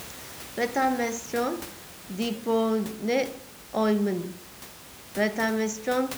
Betamethasone Dipropionate Ointment Betamethasone